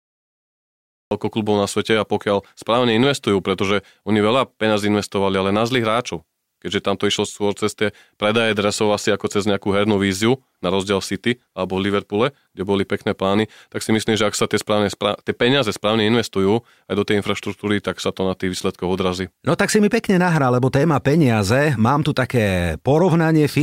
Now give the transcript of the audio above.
veľkoklubov na svete a pokiaľ správne investujú, pretože oni veľa peniaz investovali, ale na zlých hráčov keďže tam to išlo skôr cez tie predaje dresov asi ako cez nejakú hernú víziu, na rozdiel City alebo Liverpoole, kde boli pekné plány, tak si myslím, že ak sa tie, správne, spra- tie peniaze správne investujú aj do tej infraštruktúry, tak sa to na tých výsledkoch odrazí. No tak si mi pekne nahrá, lebo téma peniaze, mám tu také porovnanie